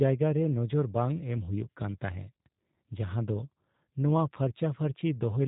ᱡᱟᱭᱜᱟᱨᱮ ᱱᱚᱡᱚᱨ ᱵᱟᱝ ᱮᱢ ᱦᱩᱭᱩᱜ ᱠᱟᱱ ᱛᱟᱦᱮᱸᱜ ᱡᱟᱦᱟᱸᱫᱚ ᱱᱚᱶᱟ ᱯᱷᱟᱨᱪᱟ ᱯᱷᱟᱹᱨᱪᱤ ᱫᱚᱦᱚᱭ